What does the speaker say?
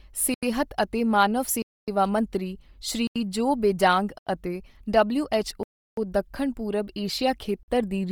ਸਿਹਤ ਅਤੇ ਮਾਨਵ ਸੇਵਾ ਮੰਤਰੀ, ਸ਼੍ਰੀ ਜੋ ਬੇਜਾਂਗ ਅਤੇ ਡਬਲਿਊਐੱਚਓ ਦੱਖਣ ਪੂਰਬ ਏਸ਼ੀਆ ਖੇਤਰ ਦੀ